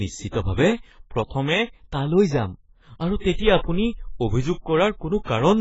নিশ্চিতভাৱে প্ৰথমে তালৈ যাম আৰু তেতিয়া আপুনি অভিযোগ কৰাৰ কোনো কাৰণ